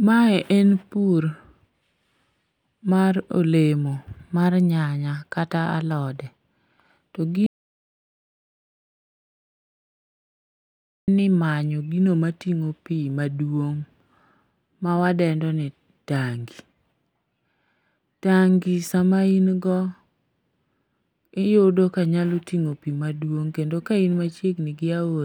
Mae en pur mar olemo mar nyanya kata alode to gino ni manyo gino mating'o pi maduong' mawadendo ni tangi. Tangi sama in go, iyudo ka nyalo ting'o pi maduong' kendo ka in machiegni gi aora